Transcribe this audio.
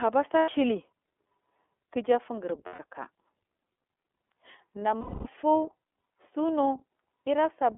sashili kijafub gur barka namurafur tsiuu irratsuburi